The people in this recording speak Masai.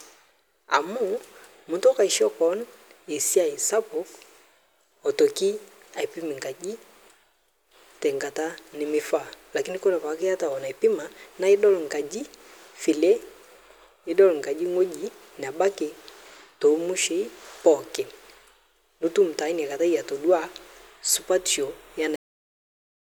amu mintoki aishoo kewon esiai sapuk aitoki aipim enkaji tenkata nimefaa lakini ore entoki naipima nidol enkaji ewueji nebaiki too mushoi pookin nitum enakata atodua supatisho enaipima